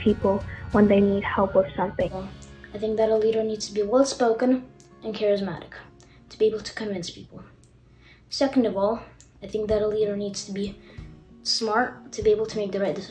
people when they need help with something. I think that a leader needs to be well spoken and charismatic to be able to convince people. Second of all, I think that a leader needs to be smart to be able to make the right